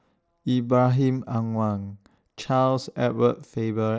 Ibrahim Awang Charles Edward Faber